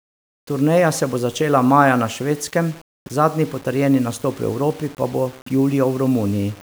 Turneja se bo začela maja na Švedskem, zadnji potrjeni nastop v Evropi pa bo julija v Romuniji.